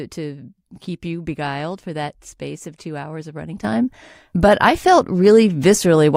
to keep you beguiled for that space of two hours of running time. But I felt really viscerally